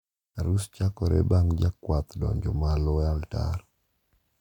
Arus chakore bang` jakwath donjo malo e altar.